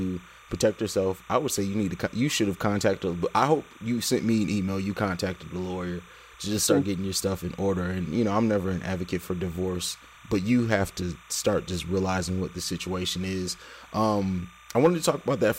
to protect herself. I would say you need to you should have contacted. But I hope you sent me an email. You contacted the lawyer to just start mm. getting your stuff in order. And you know I'm never an advocate for divorce, but you have to start just realizing what the situation is. Um, I wanted to talk about that